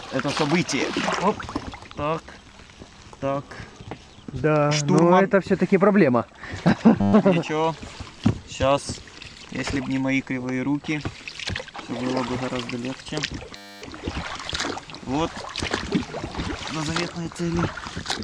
это событие. Оп, так. Так. Да, Штурман. но это все-таки проблема. Ничего. Сейчас, если бы не мои кривые руки, все было бы гораздо легче. Вот, на заветной цели